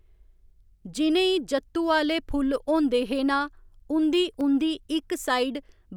जि'नें ई जत्तू आह्‌ले फुल्ल होंदे हे ना उं'दी उं'दी इक साइड